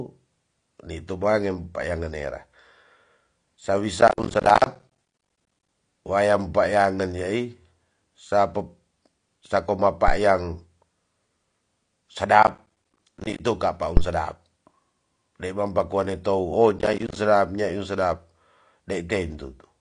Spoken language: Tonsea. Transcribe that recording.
nitu mangen payanga nera sawi sau sedap wayem payangen yai sako mapayang sadap nitu kapa ung sadap demon pakone tou o nyai itu sedap nyai iyu sedap dei tentu